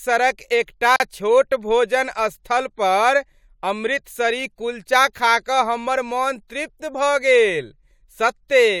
एकटा छोट भोजन स्थल पर अमृतसरी कुल्चा खा कऽ हमर मन तृप्त भऽ गेल। सत्ते